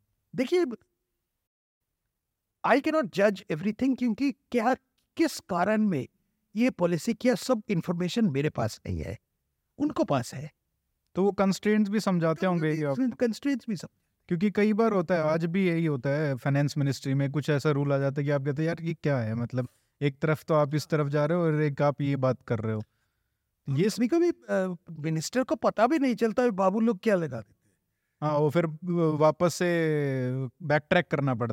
देखिए आई के नॉट जज एवरीथिंग क्योंकि क्या किस कारण में ये पॉलिसी क्या सब इंफॉर्मेशन मेरे पास नहीं है उनको पास है तो वो कंस्ट्रेंट्स भी समझाते होंगे कंस्ट्रेंट्स भी समझ क्योंकि कई बार होता है हाँ। आज भी यही होता है फाइनेंस मिनिस्ट्री में कुछ ऐसा रूल आ जाता है कि आप कहते हैं यार ये क्या है मतलब एक तरफ तो आप इस तरफ जा रहे हो और एक आप ये बात कर रहे हो हाँ, ये इसमें कभी मिनिस्टर को पता भी नहीं चलता बाबू लोग क्या लगा देते हाँ वो फिर वापस से बैक ट्रैक करना पड़ता